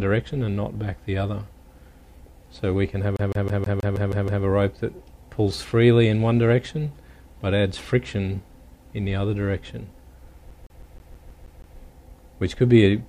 direction and not back the other. So we can have a rope that pulls freely in one direction but adds friction in the other direction, which could be a, to